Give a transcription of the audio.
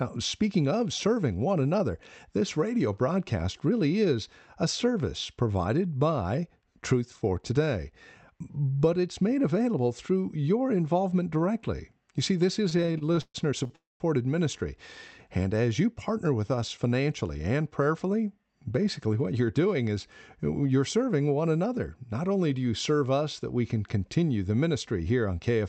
Now, speaking of serving one another, this radio broadcast really is a service provided by Truth for Today, but it's made available through your involvement directly. You see, this is a listener supported ministry. And as you partner with us financially and prayerfully, basically what you're doing is you're serving one another. Not only do you serve us that we can continue the ministry here on